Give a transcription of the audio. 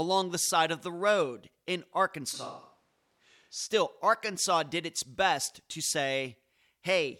along the side of the road in Arkansas. Still, Arkansas did its best to say, hey,